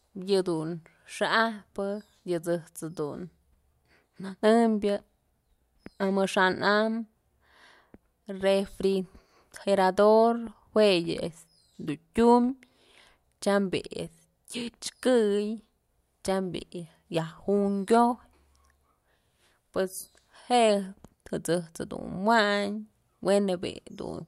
Yëdun xa'ajpë, yë ejt's jedun nanëmbyë amaxa'an amyë refrijerador jue yë este dun tyumbyë tyam bii este tyëch këy, tyam bi'i yaj junkyoj pues je ëjt's dun wayn we'en bi'i dun